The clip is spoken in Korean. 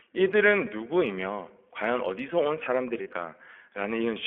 이들은 누구이며 과연 어디서 온 사람들일까라는 이런